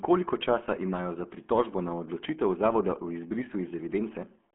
koliko časa imajo za pritožbo na odločitev zavoda o izbrisu iz evidence?